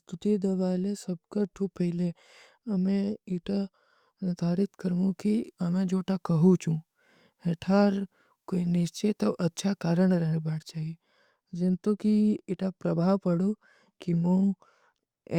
ପ୍ରସ୍ତୁତି ଦବାଈଲେ ସବକର୍ଥୂ ପହିଲେ ଅମେ ଇତା ନତାରିତ କରମୂ କୀ ଅମେ ଜୋ ତା କହୂଁ ଚୂଁ। ହେ ଥାର କୋଈ ନିଶ୍ଚେ ତୋ ଅଚ୍ଛା କାରଣ ରହେ ବାଡ ଚାହୀ। ଜିନ୍ତୋ କୀ ଇତା ପ୍ରଭାଵ ପଡୂ କୀ ମୂ